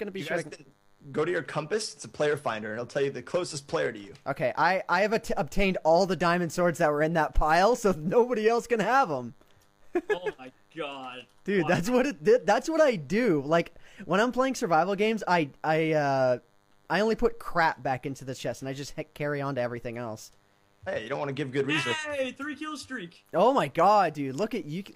gonna be you sure. Guys Go to your compass. It's a player finder, and it'll tell you the closest player to you. Okay, I I have obtained all the diamond swords that were in that pile, so nobody else can have them. oh my god, dude, wow. that's what it. That's what I do. Like when I'm playing survival games, I I. uh I only put crap back into the chest, and I just carry on to everything else. Hey, you don't want to give good reason. Hey, three kill streak. Oh my god, dude! Look at you!